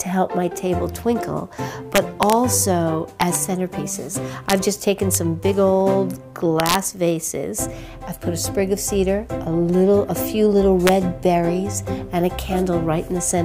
to help my table twinkle, but also as centerpieces. I've just taken some big old glass vases. I've put a sprig of cedar, a little a few little red berries, and a candle right in the center.